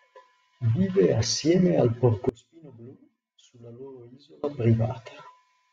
Vive assieme al porcospino blu sulla loro isola privata.